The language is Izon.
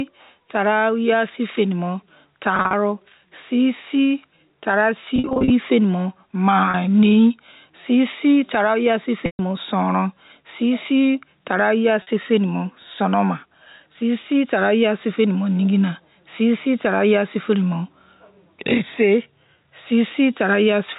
tarausi fini mo taru, sisi tarau oyi sifini mo nein, sisi tarau oyi sifini soron, sisi tarausifini mo sonoma, sisi tarausi fini mo ese, sisi tarausifini